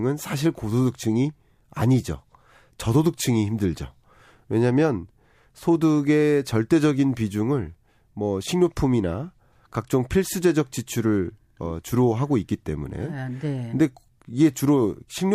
사실 고소득층이 아니죠. 저소득층이 힘들죠. 왜냐하면 소득의 절대적인 비중을 뭐 식료품이나 각종 필수재적 지출을 어, 주로 하고 있기 때문에. 아, 네. 근데 이게 주로